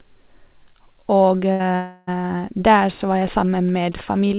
Og der så var jeg sammen med familien